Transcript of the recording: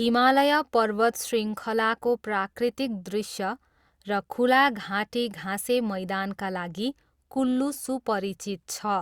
हिमालय पर्वत शृङ्खलाको प्राकृतिक दृश्य र खुला घाटी घाँसे मैदानका लागि कुल्लू सुपरिचित छ।